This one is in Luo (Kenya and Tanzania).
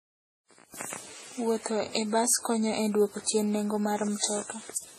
Wuotho e bas konyo e dwoko chien nengo mar mtoka.